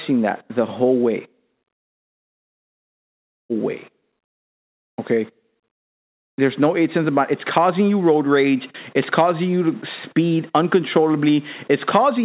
that the whole way. way. Okay? There's no eight cents about it. It's causing you road rage. It's causing you to speed uncontrollably. It's causing